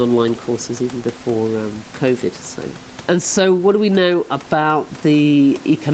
online courses even before um, COVID. So and so, what do we know about the economic